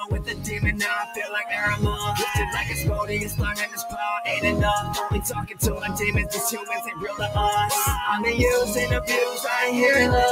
with the demon. I feel like Aramon, gifted like Asmodeus tongue learning this power Ain't enough, only talking to my demons. These humans ain't real to us. I've been using, abuse, I ain't hearing love.